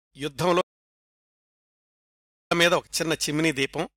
యుద్ధంలో మీద ఒక చిన్న చిమ్నీ దీపం